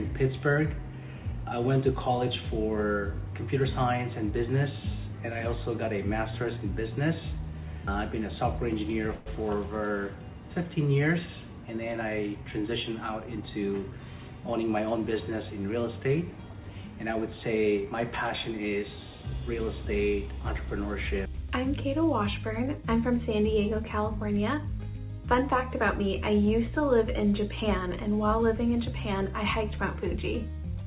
in Pittsburgh. I went to college for computer science and business, and I also got a master's in business. Uh, I've been a software engineer for over 15 years, and then I transitioned out into owning my own business in real estate. And I would say my passion is real estate, entrepreneurship. I'm Kato Washburn. I'm from San Diego, California. Fun fact about me, I used to live in Japan, and while living in Japan, I hiked Mount Fuji.